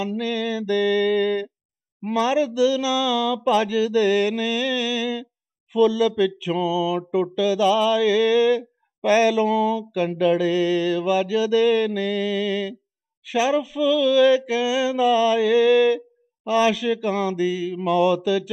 ਦੇ ਮਰਦ ਨਾ ਭਜਦੇ ਨੇ ਫੁੱਲ ਪਿੱਛੋਂ ਟੁੱਟਦਾ ਏ ਪਹਿਲੋਂ ਕੰਡੜੇ ਵੱਜਦੇ ਨੇ ਸ਼ਰਫ ਕਹਿੰਦਾ ਏ ਆਸ਼ਿਕਾਂ ਦੀ ਮੌਤ